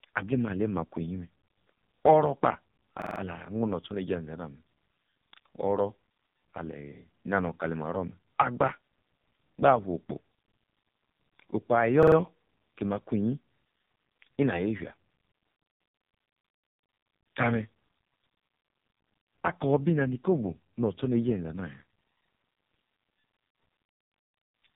agi-maleim makwuinyi meh, oror-kpah alah-num nor-tchorneijei enza-nah-meh oror aleyi nah-nirnh kali-marror meh agbah gbah wo kpo, okpo-ah yor ki mah-kunyi ina-yefia, tah-meh, akor bi-na-ni kobo nor-tchorneijei enza-nah-yah,